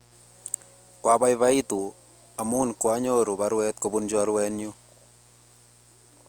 Kwapaipaitu amun kwanyoru parwet kopun chorwenyu